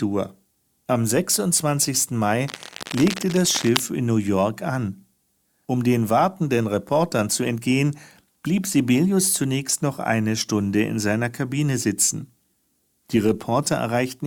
D-Dur. Am 26. Mai legte das Schiff in New York an. Um den wartenden Reportern zu entgehen, blieb Sibelius zunächst noch eine Stunde in seiner Kabine sitzen. Die Reporter erreichten